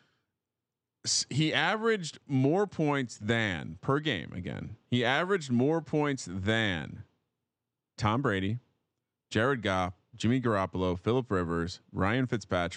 He averaged more points than per game. Again, he averaged more points than Tom Brady, Jared Goff, Jimmy Garoppolo, Philip Rivers, Ryan Fitzpatrick,